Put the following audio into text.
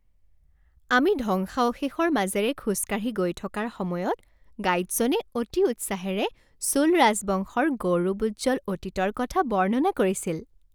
আমি ধ্বংসাৱশেষৰ মাজেৰে খোজ কাঢ়ি গৈ থকাৰ সময়ত গাইডজনে অতি উৎসাহেৰে চোল ৰাজবংশৰ গৌৰৱোজ্জ্বল অতীতৰ কথা বৰ্ণনা কৰিছিল।